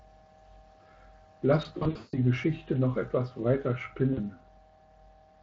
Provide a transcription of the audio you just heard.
Lasst uns die Geschichte noch etwas weiter spinnen.